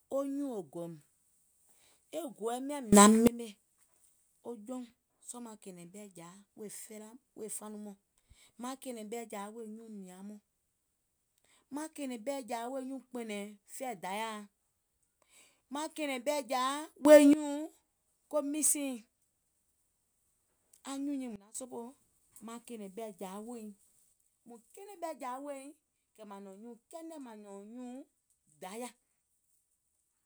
O nyùùŋ ò gòìm, e goɛ̀ miàŋ mìŋ naŋ ɓemè, o jɔùŋ, sɔɔ̀ maŋ kɛ̀ɛ̀nɛ̀ŋ ɓɛ̀ɛ̀jàa wèè felaa, wèè faniŋ mɔɔ̀ŋ, maŋ kɛ̀ɛ̀nɛ̀ŋ ɓɛ̀ɛ̀jàa wèè nyuùŋ nìaŋ mɔɔŋ, maŋ kɛ̀ɛ̀nɛ̀ŋ ɓɛ̀ɛ̀jàa wèè nyuùŋ kpɛ̀nɛ̀ŋ fɛ̀ì Dayàa, maŋ kɛ̀ɛ̀nɛ̀ŋ ɓɛ̀ɛ̀jàa wèè nyʋ̀ùŋ ko mìsiìiŋ, anyùùŋ nyiiŋ maŋ sopòò maŋ kɛ̀ɛ̀nɛ̀ŋ ɓɛ̀ɛ̀jàa weè nyiŋ. Mùŋ kɛɛnɛ̀ŋ ɓɛ̀ɛ̀jȧa weè nyiŋ kɛ̀ màŋ nɔ̀ŋ nyuùŋ kɛnɛ, kɛ̀ màŋ nɔ̀ŋ nyùʋ̀ŋ Dayà.